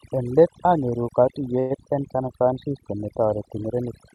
En let anyoru katuiyet en San Fransisco ne toreti murenik.